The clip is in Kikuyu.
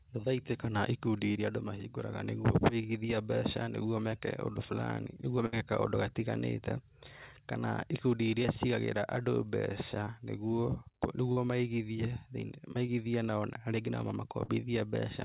Thothaitĩ kana ikundi iria andũ mahingũraga nĩguo kũigithia mbeca meke ũndũ fulani nĩguo meke kaũndũ gatiganĩte, kana ikundi iria cigagĩra andũ mbeca nĩguo, nĩguo maigithie, maigithie nao na rĩngĩ nao mamakombithie mbeca